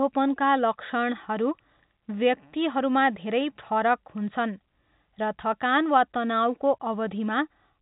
अन्धोपनका लक्षणहरू व्यक्तिहरूमा धेरै फरक हुन्छन् र थकान वा तनाउको अवधिमा